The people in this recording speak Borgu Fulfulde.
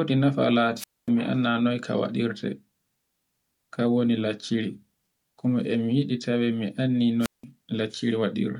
nafa latinga, mi ammda noy ka waɗirte. Kan woni laccire, kuma e mi yiɗi tawen mi anni laccire waɗirte.